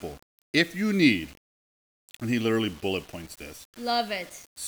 If you need, and he literally bullet points this. Love it.